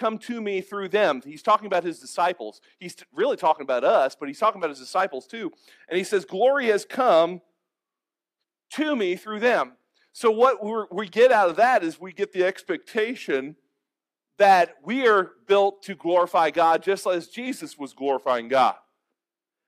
come to me through them. He's talking about his disciples. He's really talking about us, but he's talking about his disciples too. And he says, Glory has come to me through them. So, what we get out of that is we get the expectation that we are built to glorify God just as Jesus was glorifying God.